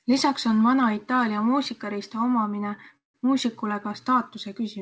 Lisaks on vana Itaalia muusikariista omamine muusikule ka staatuse küsimus.